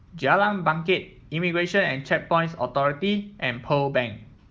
Jalan Bangket Immigration and Checkpoints Authority and Pearl Bank